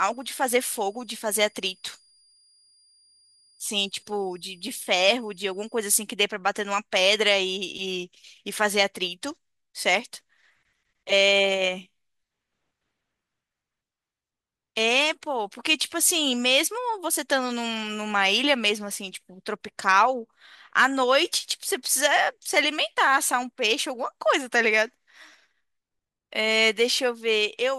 algo de fazer fogo, de fazer atrito. Sim, tipo, de, de ferro, de alguma coisa assim que dê pra bater numa pedra e, e, e fazer atrito, certo? É, É, pô, porque, tipo assim, mesmo você estando num- numa ilha, mesmo assim, tipo, tropical, à noite, tipo, você precisa se alimentar, assar um peixe, alguma coisa, tá ligado? É, deixa eu ver, eu